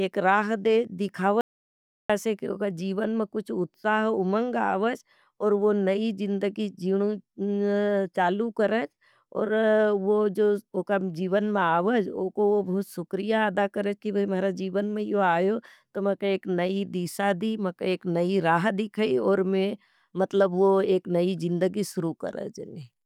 एक राह दे दिखावे। जेखसे उका जीवन माँ उमंग आवास। और वो नई जिंदगी जीनू चालू कराए। और वो जो ओका जीवन माँ आवे। ओको वो बहुत सुक्रिया अदा कराए। की वह हमारा जीवन में यो आयो। तो महका एक नई दिशा दी। महका एक नई राह दिखाई। और मैं मतलब वो एक नई जिंदगी शुरू करा जायी।